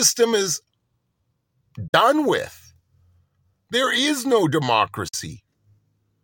system is done with. There is no democracy.